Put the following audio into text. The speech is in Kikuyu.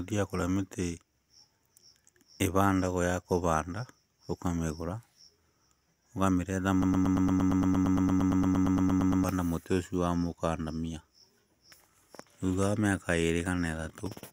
ũthiyaga kũrĩa mĩtĩ ĩhandagwo ya kũhanda ũkamĩgũra ũkamĩrehe wakũhanda mũtĩ ũcio wa mũkandamia. Thutha wa mĩaka ĩrĩ kana ĩtatũ